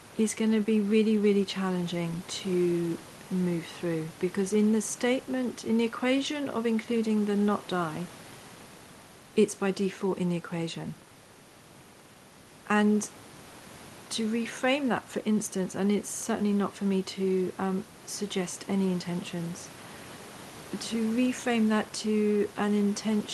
is going to be really, really challenging to move through because in the statement, in the equation of including the not die, it's by default in the equation. And to reframe that, for instance, and it's certainly not for me to um, suggest any intentions, to reframe that to an intention